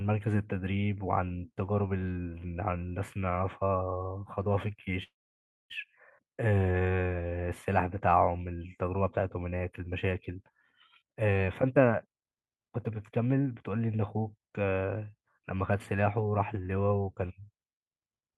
مركز التدريب وعن التجارب اللي عن الناس اللي نعرفها خدوها في الجيش آه، السلاح بتاعهم التجربة بتاعتهم هناك المشاكل آه، فانت كنت بتكمل بتقول لي ان اخوك آه، لما خد سلاحه وراح اللواء وكان